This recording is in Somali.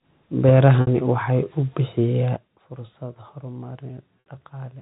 Beerahani waxa uu bixiyaa fursado horumar dhaqaale.